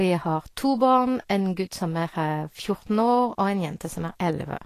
jeg har to barn, en gutt som er fjorten år og en jente som er elleve.